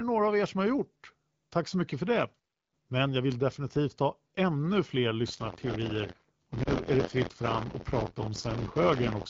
några av er som har gjort. Tack så mycket för det. Men jag vill definitivt ha ännu fler lyssnarteorier och nu är det fritt fram att prata om Sven Sjögren också